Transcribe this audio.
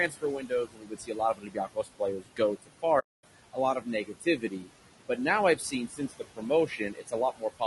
transfer windows, when we would see a lot of Olympiacos players go to Forest, a lot of negativity. But now I've seen since the promotion, it's a lot more